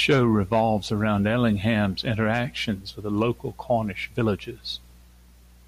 show revolves around Ellingham's interactions with the local Cornish villagers.